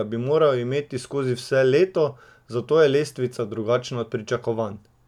bi moral imeti skozi vse leto, zato je lestvica drugačna od pričakovanj.